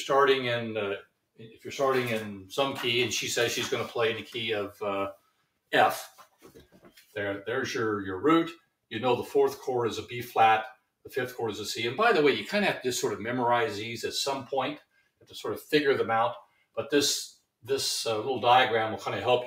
starting in uh, if you're starting in some key and she says she's going to play in the key of uh, F, there there's your your root. You know the fourth chord is a B flat, the fifth chord is a C. And by the way, you kind of have to just sort of memorize these at some point. You have to sort of figure them out. But this this uh, little diagram will kind of help